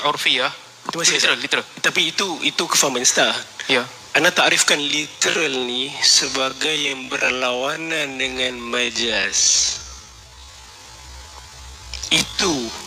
itu, urfi ya itu masih literal, literal tapi itu itu kefahaman ya yeah. anda takrifkan literal ni sebagai yang berlawanan dengan majas itu